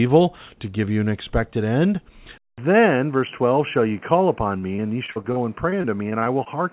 evil, to give you an expected end. Then, verse 12, shall ye call upon me, and ye shall go and pray unto me, and I will hearken unto